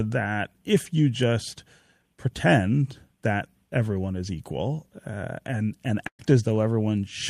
that if you just pretend that everyone is equal uh, and and act as though everyone should